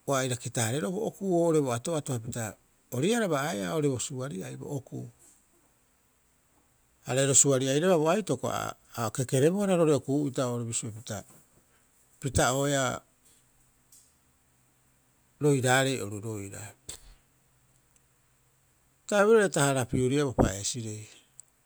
Ua aira kita- hareeroo bo okuu oo'ore bo ato'ato hapita ori ii'aa araba'aeaa bo suari'ai bo okuu. Are ro suari'aireba bo aitoko a kekerebohara roo'ore okuu'ita oo'ore bisio pita'oea roiraarei oru roira. Bo taiburori aarei taharapiriia bo pa'eesire,